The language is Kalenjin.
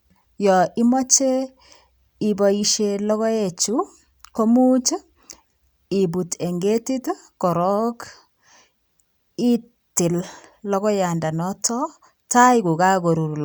yo imoche iboishee logoek chuu ko much ibut eng ketit korok itil logoyandanoto tai ko kakorur